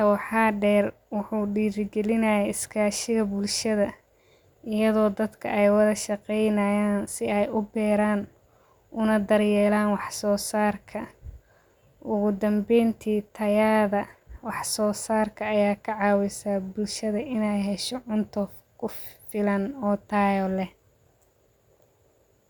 waxaa deer wuxuu dira galinayaa iskashiga bulshaada, iyado dadka ee wadha shaqeynayan si ee u beran una daryelan wax so sarka, ugu danbenti tayada wax sosarka aya kacawisaa bulshaada ine hesho cunta kufilan o tayo leh.